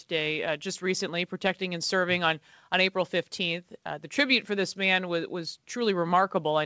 birthday uh, just recently, protecting and serving on, on April 15th. Uh, the tribute for this man was, was truly remarkable. I